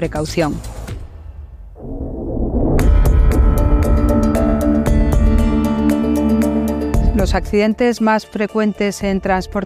precaución. Los accidentes más frecuentes en transporte